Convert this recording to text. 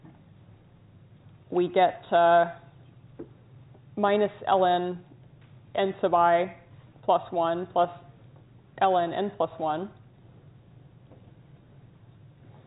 we get uh, minus ln n sub i plus 1 plus ln n plus 1.